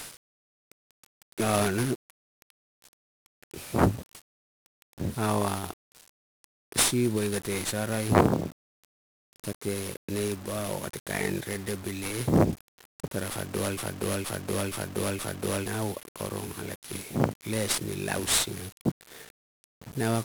si woe kate sarai, kate neighbour o kate kain rede bilege, tara ka dual nau akorong alate les ni lau singak. Nau